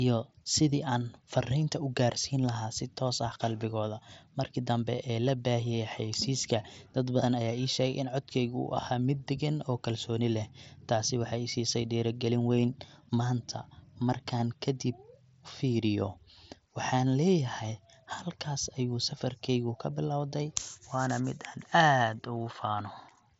iyo sidii aan fariinta u gaarsiin lahaa si toos ah qalbigooda. Markii dambe ee la baahiyay xayaysiiska, dad badan ayaa ii sheegay in codkaygu uu ahaa mid deggan oo kalsooni leh. Taasi waxay i siisay dhiirigelin weyn. Maanta markaan kadib fiiriyo, waxaan leeyahay halkaas ayuu safarkaygu ka bilowday, waana mid aan aad ugu faano.